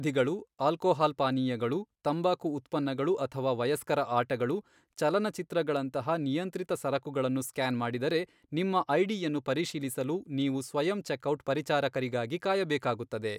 ಔಷಧಿಗಳು, ಆಲ್ಕೊಹಾಲ್ ಪಾನೀಯಗಳು, ತಂಬಾಕು ಉತ್ಪನ್ನಗಳು ಅಥವಾ ವಯಸ್ಕರ ಆಟಗಳು , ಚಲನಚಿತ್ರಗಳಂತಹ ನಿಯಂತ್ರಿತ ಸರಕುಗಳನ್ನು ಸ್ಕ್ಯಾನ್ ಮಾಡಿದರೆ, ನಿಮ್ಮ ಐಡಿಯನ್ನು ಪರಿಶೀಲಿಸಲು ನೀವು ಸ್ವಯಂ ಚೆಕ್ ಔಟ್ ಪರಿಚಾರಕರಿಗಾಗಿ ಕಾಯಬೇಕಾಗುತ್ತದೆ.